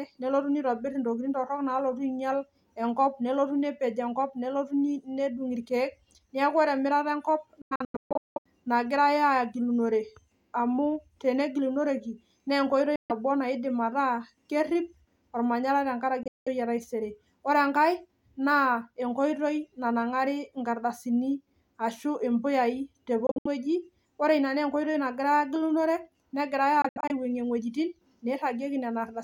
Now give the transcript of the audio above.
nelotu neitobir intokitin torrok naalotu ainyal enkop, nelotu nepej enkop, nelotu nedung' irke, neaku ore emirata enkop naa nabo nagirai aagilinore amuu tenegilunoreki naa enkoitoi nabo naidim ataaa kerip olmanyara tengaraki eishoi etaisere. Ore enkae naa enkoitoi nanang'ri inkardasini ashu empuyai tee pooki weji, ore ina naa enkoitoi nagirai aagilunore, negirai aiwueng'e iwejitin neiragieki nena